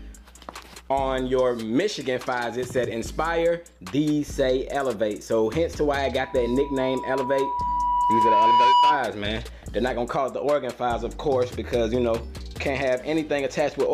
on your Michigan fives, it said inspire, these say elevate. So hence to why I got that nickname elevate. These are the elevate fives, man. They're not gonna call it the Oregon fives, of course, because you know, can't have anything attached with